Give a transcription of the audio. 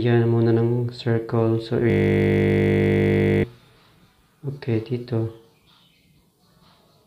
area muna ng circle. So area okay, dito